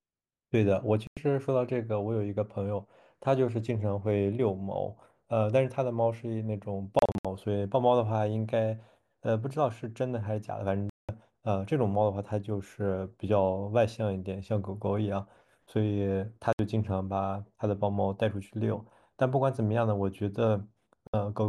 对的，我其实说到这个，我有一个朋友，他就是经常会遛猫，呃，但是他的猫是一那种豹猫，所以豹猫的话，应该，呃，不知道是真的还是假的，反正，呃，这种猫的话，它就是比较外向一点，像狗狗一样，所以他就经常把他的豹猫带出去遛。但不管怎么样呢，我觉得，呃，狗